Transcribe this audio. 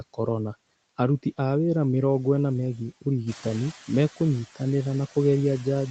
korona: aruti a wĩra mĩrongo ĩna megĩĩ ũrigitani mekunyitanĩra na kũgeria njanjo